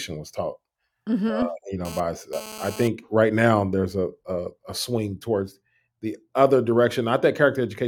was taught uh, mm-hmm. uh, you know by uh, i think right now there's a, a, a swing towards the other direction not that character education